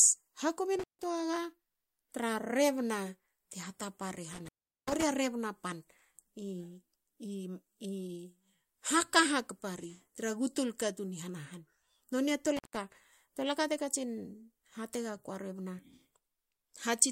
hakobi togaga tra rebna na te hatapa hena a rebna pan. I haka hakpa ri tra gu tul katun i hena han, noni a tol aka te katsin hate ga ku a rebna.